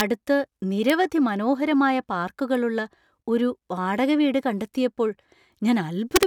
അടുത്ത് നിരവധി മനോഹരമായ പാർക്കുകളുള്ള ഒരു ഒരു വാടക വീട് കണ്ടെത്തിയപ്പോൾ ഞാൻ അത്ഭുതപ്പെട്ടു.